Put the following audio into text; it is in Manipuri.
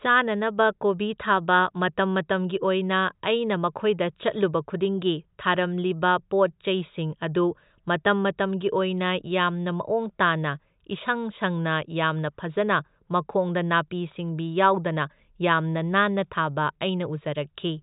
ꯆꯥꯅꯅꯕ ꯀꯣꯕꯤ ꯊꯥꯕ, ꯃꯇꯝ ꯃꯇꯝꯒꯤ ꯑꯣꯏꯅ ꯑꯩꯅ ꯃꯈꯣꯏꯗ ꯆꯠꯂꯨꯕ ꯈꯨꯗꯤꯡꯒꯤ ꯊꯥꯔꯝꯂꯤꯕ ꯄꯣꯠ ꯆꯩꯁꯤꯡ ꯑꯗꯨ ꯃꯇꯝ ꯃꯇꯝꯒꯤ ꯑꯣꯏꯅ ꯌꯥꯝꯅ ꯃꯑꯣꯡ ꯇꯥꯅ ꯏꯁꯪ ꯁꯪꯅ ꯌꯥꯝꯅ ꯐꯖꯅ ꯃꯈꯣꯡꯗ ꯅꯥꯄꯤ ꯁꯤꯡꯕꯤ ꯌꯥꯎꯗꯅ ꯌꯥꯝꯅ ꯅꯥꯟꯅ ꯊꯥꯕ ꯑꯩꯅ ꯎꯖꯔꯛꯈꯤ꯫